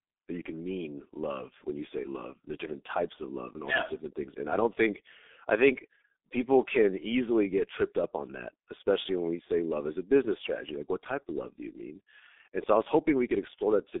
that you can mean love when you say love. the different types of love and all yeah. these different things. And I don't think I think people can easily get tripped up on that, especially when we say love is a business strategy. Like what type of love do you mean? And so I was hoping we could explore that